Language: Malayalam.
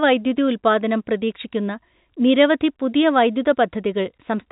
വൈദ്യുതി ഉൽപ്പാദനം പ്രതീക്ഷിക്കുന്ന നിരവധി പുതിയ വൈദ്യുത പദ്ധതികൾ